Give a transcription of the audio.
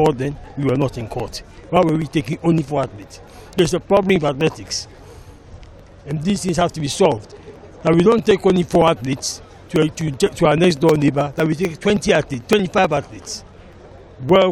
court then? We were not in court. Why were we taking only four athletes? There's a problem with athletics. And these things have to be solved. Now we don't take only four athletes to, to, to our next door neighbor, that we take 20 athletes, 25 athletes, well